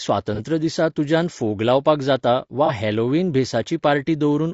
स्वातंत्र्य दिसा तुज्यान फोग लावपाक जाता वा हॅलोवीन भेसाची पार्टी दवरून